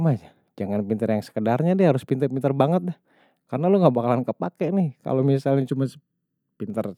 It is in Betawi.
mah. Jangan pintar yang sekadarnya deh, harus pintar-pintar banget deh. Karena lu gak bakalan kepake nih kalau misalnya cuma sepinter.